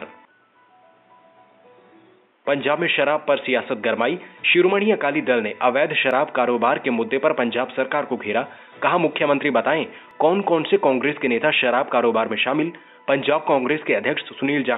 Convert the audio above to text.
पंजाब में शराब पर सियासत गरमाई शिरोमणि अकाली दल ने अवैध शराब कारोबार के मुद्दे पर पंजाब सरकार को घेरा कहा मुख्यमंत्री बताएं कौन कौन से कांग्रेस के नेता शराब कारोबार में शामिल पंजाब कांग्रेस के अध्यक्ष सुनील जाखड़